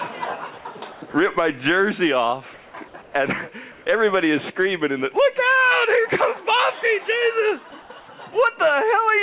rip my jersey off. And everybody is screaming in the, look out! Here comes Bobby, Jesus! What the hell are